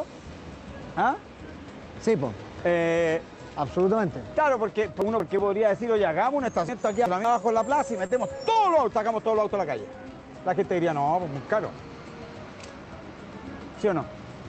¿Ah? Sí, pues. Absolutamente. Claro, porque, porque uno podría decir, oye, hagamos un estacionamiento aquí abajo en la plaza y metemos todos los autos, sacamos todos los autos a la calle. La gente diría, no, pues muy caro. ¿Sí o no?